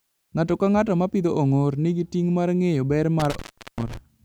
Ng'ato ka ng'ato ma pidho ong'or, nigi ting' mar ng'eyo ber